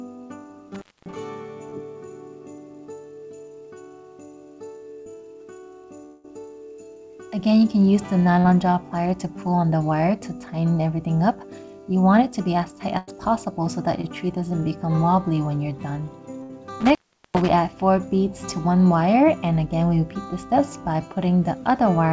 Again, you can use the nylon jaw plier to pull on the wire to tighten everything up. You want it to be as tight as possible so that your tree doesn't become wobbly when you're done. add 4 beads to one wire and again we repeat the steps by putting the other wire